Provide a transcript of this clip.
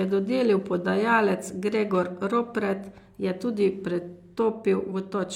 je dodelil podajalec Gregor Ropret, je tudi pretopil v